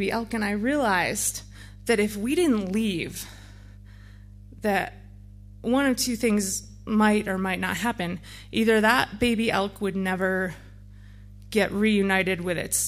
elk, and I realized that if we didn't leave, that one of two things might or might not happen. Either that baby elk would never get reunited with its